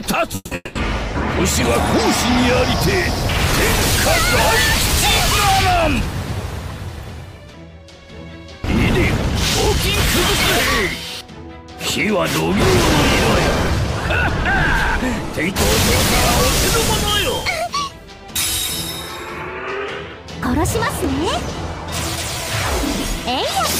立つべ星は孔子にありて天下大吉ならんイデ金崩火は土行の色よはっは抵抗するはお手のものよ殺しますねえいや